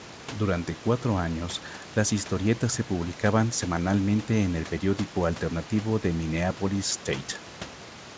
Durante cuatro años, las historietas se publicaban semanalmente en el periódico alternativo de Mineápolis-St.